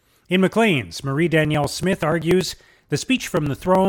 In Maclean's, Marie Danielle Smith argues the speech from the throne